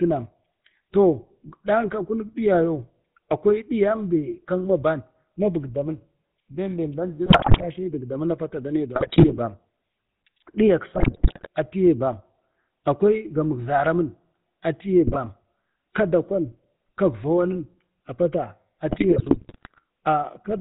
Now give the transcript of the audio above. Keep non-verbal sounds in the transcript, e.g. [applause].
tinam to danka kunek diyan akwai diyan be kak maban mabikdamin bembe emdan jina a atatle duk damin a pata danidu aciye bam, diyak san atuye bam, akwai [unintelligible] gamukzaramin atiye bam, kadakwan kaka vawanim a pata atiye aa,